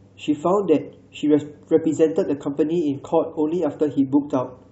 she found that she represented the company in court only after he booked out